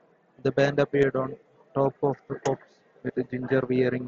The band appeared on "Top of the Pops" with Ginger wearing